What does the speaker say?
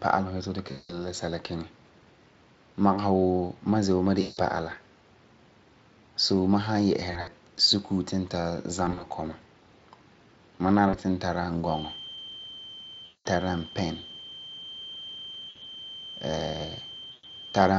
pa'alɛ fu yeti fu dikɛ la sɛla kiŋɛ. Magesɛ wuu ma ze wa ma de pa'ala, so ma san yɛ'ɛsera sukuu ti n ta zamesɛ kɔma ma nari ti n tara la n gɔŋɔ, tara pen, tara